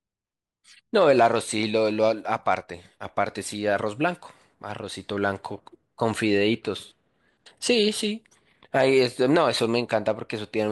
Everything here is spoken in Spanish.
No, el arroz sí lo, lo aparte, aparte sí arroz blanco, arrocito blanco con fideitos. Sí, sí. Ahí es, no, eso me encanta porque eso tiene